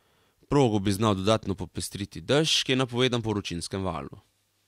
Progo bi znal dodatno popestriti dež, ki je napovedan po vročinskem valu.